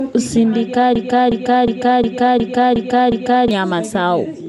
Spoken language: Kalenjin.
Usindikaji ya mazao.